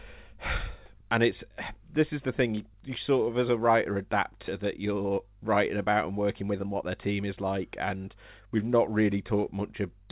and it's this is the thing you, you, sort of as a writer adapt to that you're writing about and working with and what their team is like and we've not really talked much of